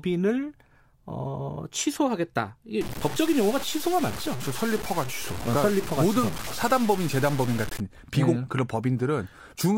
법인을 어, 취소하겠다. 이게 법적인 용어가 취소가 맞죠? 저 설립허가 취소. 어, 그러니까 어, 설립허가 모든 취소. 사단법인, 재단법인 같은 비공 네. 그런 법인들은